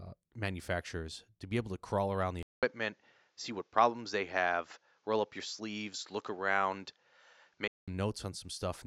manufacturers, to be able to crawl around the equipment, see what problems they have, roll up your sleeves, look around, make some notes on some stuff, and